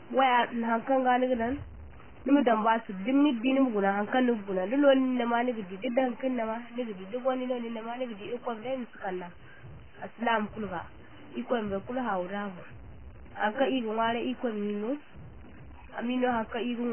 waya haŋkaŋ ga nigadaŋ nimadaŋ batur din middi nima guna hankaŋ niga guna di nori nin nama nigadi, di daŋ kinnama nigadi, da gwaŋdino ninnama nigadi, irkwai dai masi kaŋda assalama kuluga ir’kwai mabaikulu hawu dabu, haŋkaŋ e’go nwaray ir’kwai mino amino haŋkaŋ i’ga